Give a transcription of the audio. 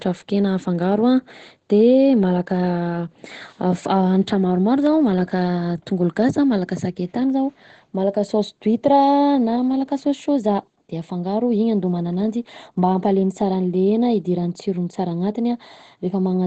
trafon-kena afangaro an, de malaka hanitra maromaro zaho, malaka tongolo gasy zaho, malaka sakay tany zaho, malaka sôsy d'huitre, na malaka sôsy sôza de afangaro, iny andomana ananjy mba hampalemy tsara anle hena, hidiran'ny tsirony tsara anatiny an, rehefa